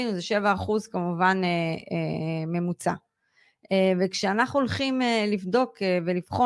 זה 7% אחוז כמובן אה, אה, ממוצע. אה, וכשאנחנו הולכים אה, לבדוק אה, ולבחון